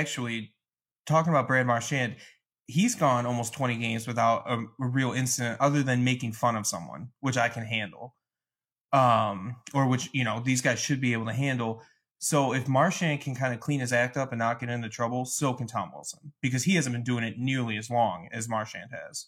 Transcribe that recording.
actually, talking about Brad Marchand, he's gone almost 20 games without a, a real incident other than making fun of someone, which I can handle, um, or which, you know, these guys should be able to handle. So if Marchand can kind of clean his act up and not get into trouble, so can Tom Wilson because he hasn't been doing it nearly as long as Marchand has.